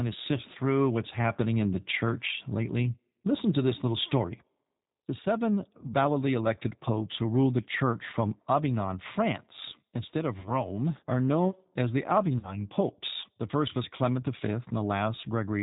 to sift through what's happening in the church lately. Listen to this little story. The seven validly elected popes who ruled the church from Avignon, France, instead of Rome, are known as the Avignon popes. The first was Clement V and the last Gregory